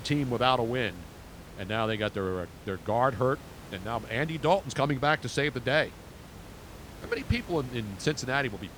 team without a win. And now they got their, uh, their guard hurt. And now Andy Dalton's coming back to save the day. How many people in, in Cincinnati will be